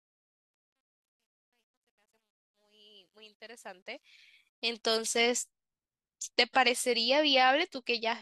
Pra- Para mí el bienes raíces se me hace mu- muy, muy interesante. Entonces, ¿te parecería viable tú que ya has